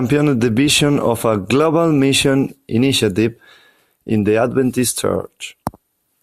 championed the vision of a "Global Mission initiative" in the Adventist Church.